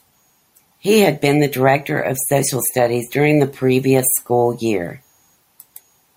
He had been the Director of Social Studies during the previous school-year.